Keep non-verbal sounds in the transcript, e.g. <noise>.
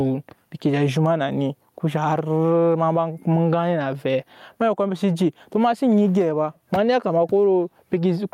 son en zhoma na ni eŋko shaŋ har ma ba gani na avɛɛ amɛkɔ mbi sen je tɔ ema xsen nyi egyɛi ba ma ni ya kama ko mbi nɛ <unintelligible> xsen